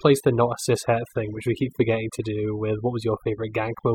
replace the not a cishet thing, which we keep forgetting to do, with what was your favorite gank moment